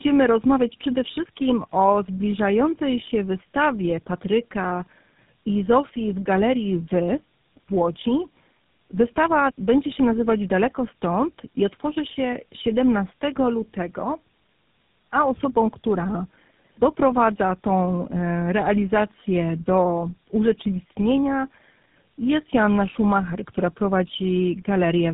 będziemy rozmawiać przede wszystkim o zbliżającej się wystawie Patryka i Zofii w galerii Wy w Łodzi, Wystawa będzie się nazywać Daleko Stąd i otworzy się 17 lutego, a osobą, która doprowadza tą e, realizację do urzeczywistnienia, jest Joanna Schumacher, która prowadzi galerię